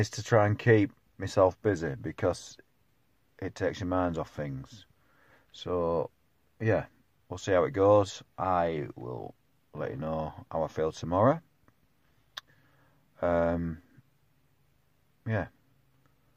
to try and keep myself busy because it takes your minds off things. So yeah, we'll see how it goes. I will let you know how I feel tomorrow. Um, yeah,